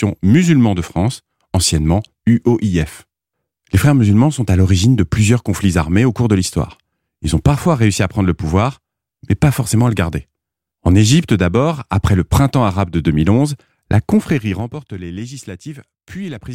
musulmane de France, anciennement UOIF. Les frères musulmans sont à l'origine de plusieurs conflits armés au cours de l'histoire. Ils ont parfois réussi à prendre le pouvoir, mais pas forcément à le garder. En Égypte d'abord, après le printemps arabe de 2011, la confrérie remporte les législatives puis la